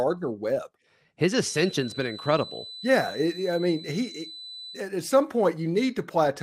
Gardner Webb. His ascension's been incredible. Yeah, it, I mean, he it, at some point you need to plateau